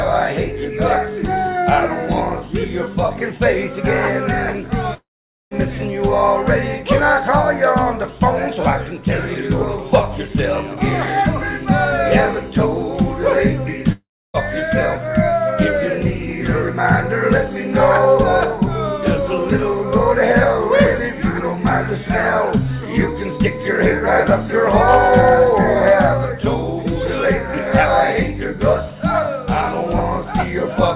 I hate your guts. I don't wanna see your fucking face again call you on the phone so I can tell you to go fuck yourself again. You haven't told a lady to fuck yourself. If you need a reminder, let me know. Just a little go to hell, and if you don't mind the smell, you can stick your head right up your hole. Never told a lady how I hate your guts. I don't wanna see your